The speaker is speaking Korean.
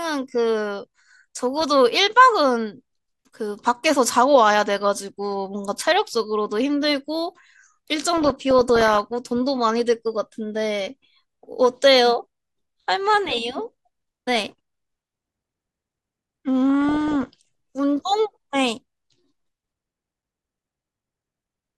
그, 적어도 1박은 그, 밖에서 자고 와야 돼가지고, 뭔가 체력적으로도 힘들고, 일정도 비워둬야 하고, 돈도 많이 들 것 같은데, 어때요? 할만해요? 네. 음, 운동? 네.